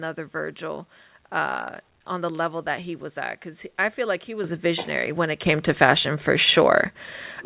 another Virgil uh, on the level that he was at because I feel like he was a visionary when it came to fashion for sure.